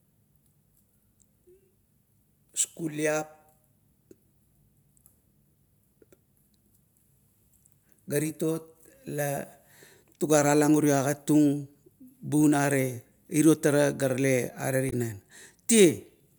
aliap ga titot ga la tuga talang urio agat tung bun. are irio tara ga tale ara inan. tiea